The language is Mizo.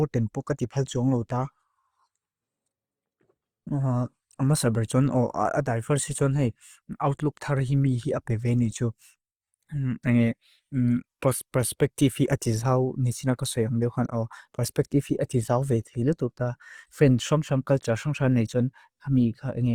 pokati phal tiong loo ta. Amasabai tson o a diverse tson hei, outlook tar hi mi hi ape veni tso. Perspective hi a tisao, nitsinakasayang liu khan o perspective hi a tisao vei thii loo tsa. Fen shong shong kalcha shong shong nei tson ha mi